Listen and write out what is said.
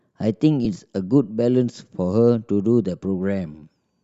I think it's a good balance for her to do the programme